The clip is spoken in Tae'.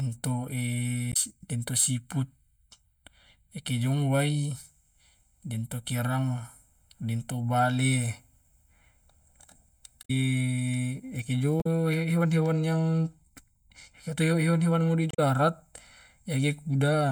dentu si dentu siput. Ekejongwai dentu kierang, dentu bale. ekejo hewan-hewan yang hewan hewan yang itu darat, ege kuda